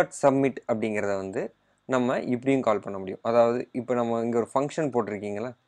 dot submit அப்படிங்கிறத வந்து நம்ம இப்படியும் கால் பண்ண முடியும் அதாவது இப்போ நம்ம இங்கே ஒரு ஃபங்க்ஷன் போட்டிருக்கீங்களா